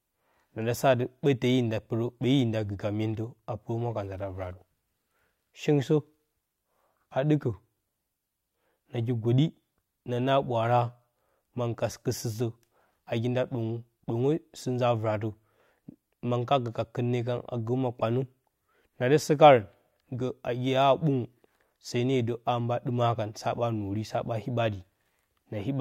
nanda sa ati ɓəte yo gi ka myentə a pirə humwa ka nzatə a vɨratə, shingɨn səa ɗɨkə, nagi goɗɨ naana ɓwaara, manngɨn ka kɨt sɨtə, nagi nda ɗwəngə shi nzaa vɨratə, mangɨn kana gə ka kɨt ne kan, a gə ma-kpanə na dɨ sɨkarən, gə nagi ya haaɓwəngə sene də a hɨn ɓa ɗimə a ɓa nwori sa ɓa hiɓadina hiɓa